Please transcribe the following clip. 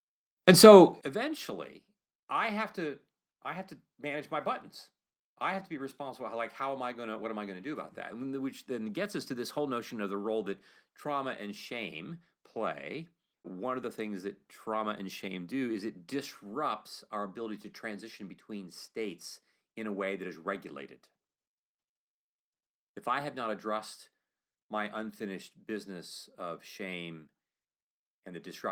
And so eventually I have to I have to manage my buttons. I have to be responsible. Like, how am I going to, what am I going to do about that? which then gets us to this whole notion of the role that trauma and shame play. One of the things that trauma and shame do is it disrupts our ability to transition between states in a way that is regulated. If I have not addressed my unfinished business of shame and the disruption